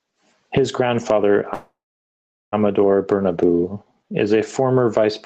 His grandfather, Amador Bernabeu, is a former